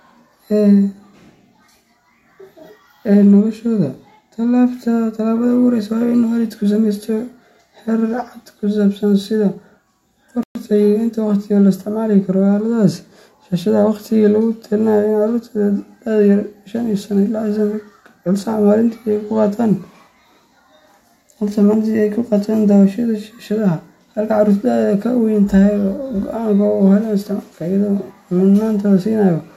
u ah noloshooda. Talaabada ugu horreysa waa in waalidku samaysto xeerar cad oo ku saabsan sida, goorta, iyo inta waqti ee la isticmaali karo aaladaha shaashadda leh. Waxaa lagu talinayaa in carruurta da’doodu ka yar tahay shan sano aysan ka badan hal saac maalintii ay ku qaataan daawashada shaashadaha, halka carruurta da’doodu ka weyn tahay ay waqti go’an oo kooban u helaan isticmaalka, iyadoo mudnaanta la siinayo